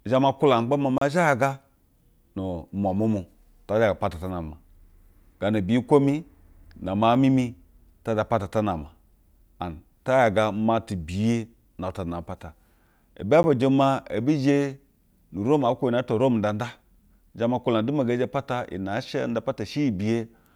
Izhe ma nkwulana ma gba maa ma zhaga nu umwamwa mu. Ta zhaga pata tanama. Gana biyikwo mi, na miau j mi mi ta zha pata ta nama. Anf ta yaga umatu biye no atwa na name pata. Ubayi bu jeme maa ebi zhe nu rom abe kwube iyi ne atwa rom a nda. I zhe mo nkwulana du maa ngee zhe pata. Ine shɛ yanda pata shɛ iyi biye